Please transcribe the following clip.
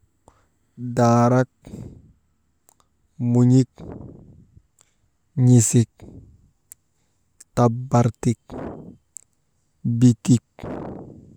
daarrak mun̰ik, n̰isik tabartik, bitik.